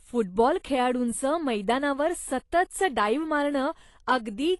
football खेळाडूंचं मैदानावर सततचं डाइव्ह मारणं अगदी